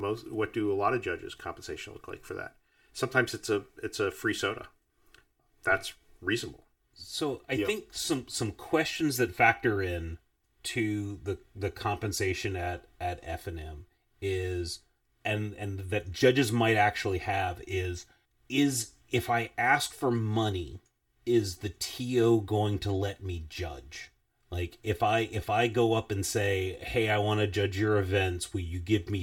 most? What do a lot of judges' compensation look like for that? Sometimes it's a it's a free soda that's reasonable. So I yep. think some some questions that factor in to the the compensation at at F and M is and and that judges might actually have is is if I ask for money, is the TO going to let me judge? Like if I if I go up and say, "Hey, I want to judge your events. Will you give me